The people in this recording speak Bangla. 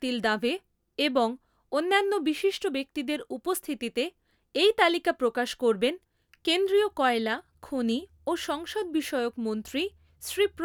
পাতিল দাঁভে এবং অন্যান্য বিশিষ্ট ব্যক্তিদের উপস্থিতিতে এই তালিকা প্রকাশ করবেন কেন্দ্রীয় কয়লা, খনি ও সংসদ বিষয়ক মন্ত্রী শ্রী